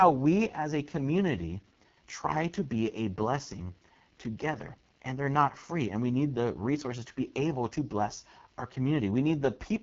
we, as a community, try to be a blessing together. And they're not free. And we need the resources to be able to bless our community. We need the people